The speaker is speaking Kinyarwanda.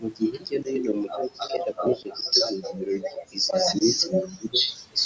Mu gihe hirya no hino mu mujyi wa Kigali hakomeje gutegurwa ibirori byo kwizihiza iminsi mikuru